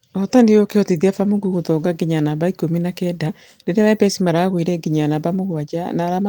Ũhotani ũyũ ũkĩhotithia ba mungu gũthonga nginya namba ikũmi na kenda rĩrĩa wepesi maragũirenginya namba mũgwaja na arama